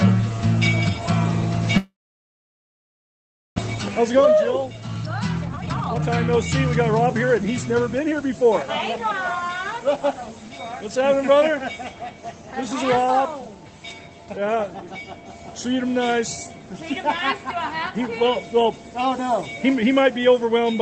How's it going, Woo! Jill? Good. How are y'all? One time no see. We got Rob here, and he's never been here before. Hey, Rob. What's happening, brother? this is Rob. Yeah. Treat him nice. Treat him nice. Do I have he, to? Well, well. Oh no. He he might be overwhelmed